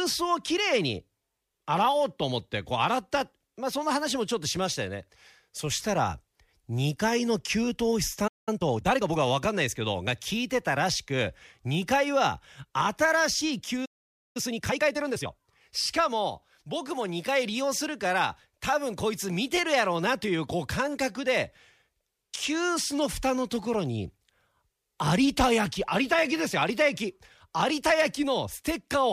須をきれいに洗おうと思ってこう洗ったまあそんな話もちょっとしましたよねそしたら2階の給湯室担当、誰か僕はわかんないですけど、が聞いてたらしく、2階は新しい急須に買い替えてるんですよ。しかも、僕も2階利用するから、多分こいつ見てるやろうなという、こう感覚で、急須の蓋のところに、有田焼有田焼ですよ、有田焼有田焼のステッカーを